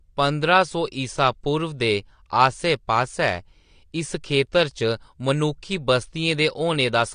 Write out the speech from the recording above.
पंदरां सौ ईसा पूर्व दे आस्सै-पास्सै इस खेतर च मनुक्खी बस्तियें दे होने दा